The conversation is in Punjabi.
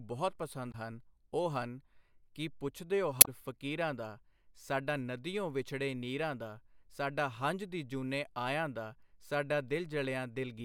ਬਹੁਤ ਪਸੰਦ ਹਨ ਉਹ ਹਨ ਕੀ ਪੁੱਛਦਿਉ ਫ਼ਕੀਰਾਂ ਦਾ ਸਾਡਾ ਨਦੀਓਂ ਵਿਛੜੇ ਨੀਰਾਂ ਦਾ ਸਾਡਾ ਹੰਝ ਦੀ ਜੂਨੇ ਆਇਆਂ ਦਾ ਸਾਡਾ ਦਿਲ ਜਲਿਆਂ ਦਿਲਗੀਰਾਂ